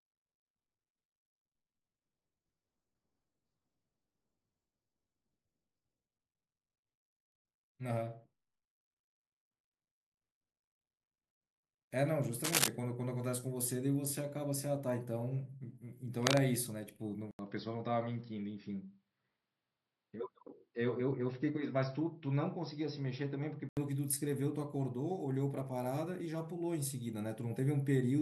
Aham. É, não, justamente. É quando, quando acontece com você, daí você acaba assim, ah, tá, então, então era isso, né? Tipo, não- a pessoa não tava mentindo, enfim. Eu, eu, eu fiquei com isso, mas tu, tu não conseguia se mexer também, porque pelo que tu descreveu, tu acordou, olhou pra parada e já pulou em seguida, né? Tu não teve um período